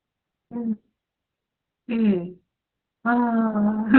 うんええ。ああ。